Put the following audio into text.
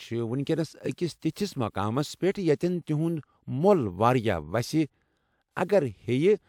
چھِ ؤنہِ كینس أکِس تِتھِِس مُقامَس پٮ۪ٹھ یتٮ۪ن تِہُنٛد مۄل وارِیاہ وسہِ اگرہیہ